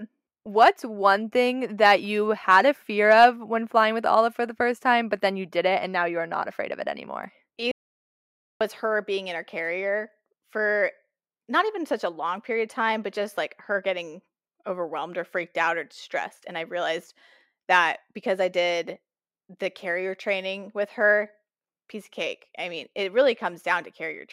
What's one thing that you had a fear of when flying with Olive for the first time, but then you did it and now you are not afraid of it anymore? was her being in her carrier for not even such a long period of time, but just like her getting overwhelmed or freaked out or distressed. And I realized that because I did the carrier training with her, piece of cake. I mean, it really comes down to carrier